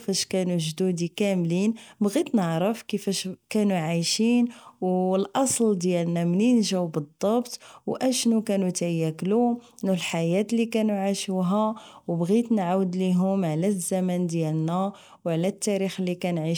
فاش كانو جدودي كاملين بغيت نعرف كيفاش كانو عايشين و الاصل ديالنا منين جاو بالضبط واشنو كانو تياكلو و الحياة اللي كانو عاشوها و بغيت نعاود ليهم على الزمان ديالنا و على التاريخ اللي كنعيشوه